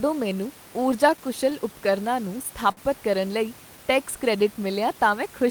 ਮੈਨੂੰ ਊਰਜਾ ਕੁਸ਼ਲ ਉਪਕਰਨਾਂ ਨੂੰ ਸਥਾਪਤ ਕਰਨ ਲਈ ਟੈਕਸ ਕ੍ਰੈਡਿਟ ਮਿਲਿਆ ਤਾਂ ਮੈਂ ਖੁਸ਼